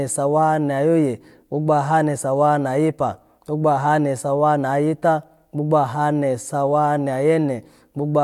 sawahane ayoye, gbogbo ahane sawahane ayape, gbogbo ahane sawahane ayeta, gbogbo ahane sawahane ayene, gbogbo